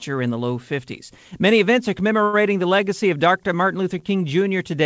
in the low 50s. Many events are commemorating the legacy of Dr. Martin Luther King Jr. today.